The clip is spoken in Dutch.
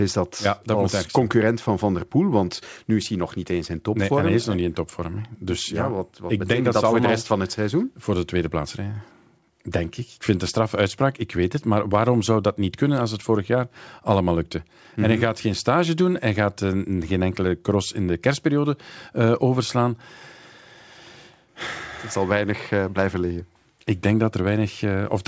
is dat, ja, als concurrent van Van der Poel? Want nu is hij nog niet eens in topvorm. Nee, en hij is nog niet in topvorm. Hè. Dus ja, wat, ik denk dat, dat voor de rest van het seizoen? Voor de tweede plaats rijden. Denk ik. Ik vind de strafuitspraak, ik weet het. Maar waarom zou dat niet kunnen als het vorig jaar allemaal lukte? En mhm. hij gaat geen stage doen, hij gaat eh, geen enkele cross in de kerstperiode eh, overslaan. Het zal weinig eh, blijven liggen. Ik denk dat er weinig, eh, of